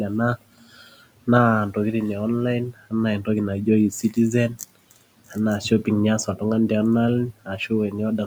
ena naa entokitin' eonlain, entoki naijio esitisen, enaa shopping eyas oltung'ani te onlain Ashu enioda